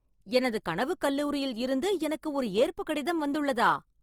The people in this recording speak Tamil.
எனது கனவுக் கல்லூரியில் இருந்து எனக்கு ஒரு ஏற்பு கடிதம் வந்துள்ளதா